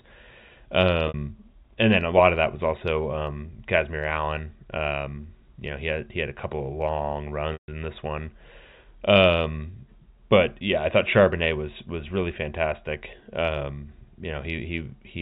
Um, and then a lot of that was also Kazmeir um, Allen. Um, you know he had he had a couple of long runs in this one. Um, but yeah, I thought Charbonnet was was really fantastic. Um, you know he he he